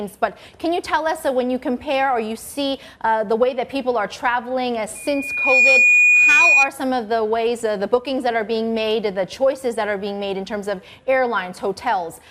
But can you tell us uh, when you compare or you see uh, the way that people are traveling since COVID, how are some of the ways, the bookings that are being made, the choices that are being made in terms of airlines, hotels,